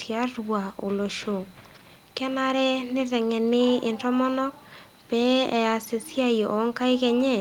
tiatua olosho. Kenare neiteng'eni intomonok pee eas esiai onkaik enye